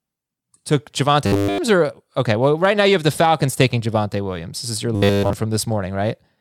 took Javonte Williams or okay, well, right now you have the Falcons taking Javonte Williams. This is your latest one from this morning, right?